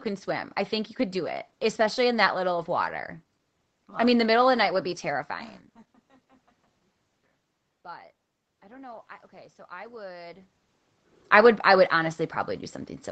can swim. I think you could do it, especially in that little of water. I mean, the middle of the night would be terrifying. That's true. But I don't know. I, okay, so I would, I would, I would honestly probably do something